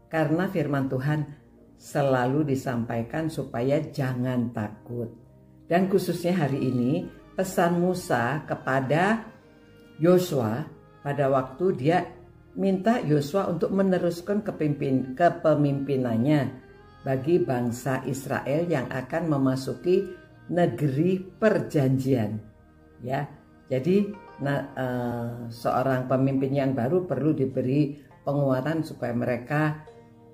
karena firman Tuhan selalu disampaikan supaya jangan takut. Dan khususnya hari ini pesan Musa kepada Yosua pada waktu dia minta Yosua untuk meneruskan kepimpin, kepemimpinannya bagi bangsa Israel yang akan memasuki negeri perjanjian. Ya, jadi nah, seorang pemimpin yang baru perlu diberi penguatan supaya mereka